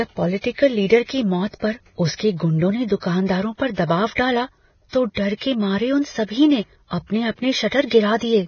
जब political leader की मौत पर उसके गुंडों ने दुकानदारों पर दबाव डाला तो डर के मारे उन सभी ने अपने अपने शटर गिरा दिए।